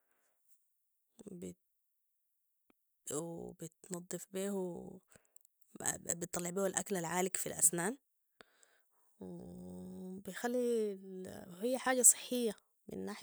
وبتنضف بيهو- بتطلع بيو الأكل العالق في الأسنان بخلي- هي حاجة صحية من ناحية